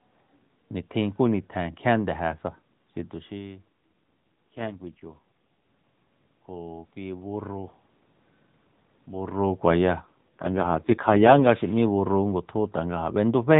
nitjin ku nitjen kjien ndejesa xi tuxi kjien kui chu kjo kui burru- burru kua ya yanga ja tsikjayánga ngutjú xi m'í burru tanga tsikjayájí